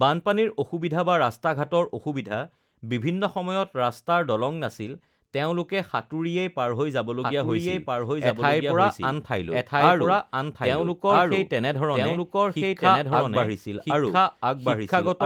বানপানীৰ অসুবিধা বা ৰাস্তা-ঘাটৰ অসুবিধা, বিভিন্ন সময়ত ৰাস্তাৰ দলং নাছিল, তেওঁলোকে ugh সাঁতুৰিয়েই ugh পাৰ হৈ যাব লগীয়া হৈছিল এঠাইৰ পৰা আন ঠাইলৈ আৰু তেওঁলোকৰ সেই তেনেধৰণে শিক্ষা আগবাঢ়িছিল আৰু শিক্ষাগতৰ